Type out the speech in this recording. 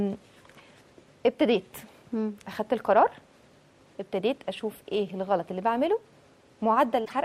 ابتديت اخدت القرار ابتديت اشوف ايه الغلط اللي بعمله معدل الحرق